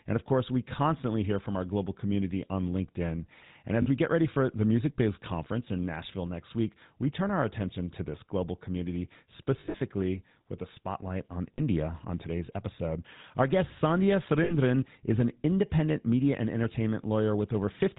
And of course, we constantly hear from our global community on LinkedIn. And as we get ready for the Music Biz conference in Nashville next week, we turn our attention to this global community, specifically with a spotlight on India on today's episode. Our guest, Sandhya Surendran, is an independent media and entertainment lawyer with over 15